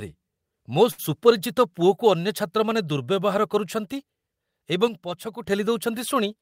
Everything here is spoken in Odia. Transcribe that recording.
ମୋ ସୁପରିଚିତ ପୁଅକୁ ଅନ୍ୟ ଛାତ୍ରମାନେ ଦୁର୍ବ୍ୟବହାର କରୁଛନ୍ତି ଏବଂ ପଛକୁ ଠେଲି ଦେଉଛନ୍ତି ଶୁଣି